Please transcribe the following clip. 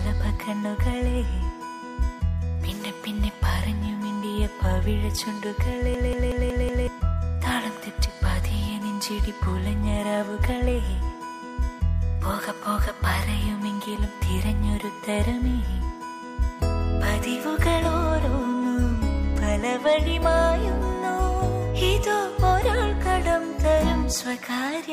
ശലഭ കണ്ണുകളെ പിന്നെ പിന്നെ പറഞ്ഞു മിണ്ടിയ പവിഴ ചുണ്ടുകളെ താളം തെറ്റി പതിയെ നെഞ്ചിടി പുലഞ്ഞരാവുകളെ പോക പോക പറയുമെങ്കിലും തിരഞ്ഞൊരുത്തരമേ പതിവുകളോരോന്നും പല വഴിമായുന്നു ഇതോ ഒരാൾ കടം തരും സ്വകാര്യ